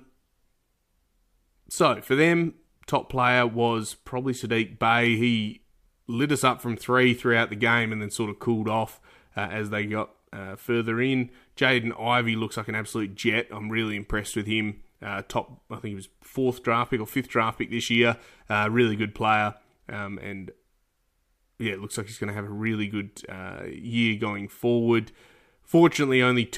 so for them, top player was probably Saddiq Bey. He lit us up from three throughout the game and then sort of cooled off uh, as they got uh, further in. Jaden Ivey looks like an absolute jet. I'm really impressed with him. Uh, top, I think he was fourth draft pick or fifth draft pick this year. Uh, really good player. Um, and yeah, it looks like he's going to have a really good uh, year going forward. Fortunately, only